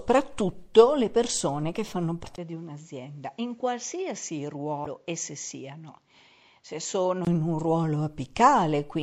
soprattutto le persone che fanno parte di un'azienda, in qualsiasi ruolo esse siano. Se sono in un ruolo apicale,